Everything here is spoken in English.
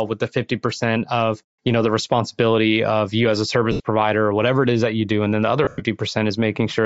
with the 50% of you know the responsibility of you as a service provider or whatever it is that you do and then the other 50% is making sure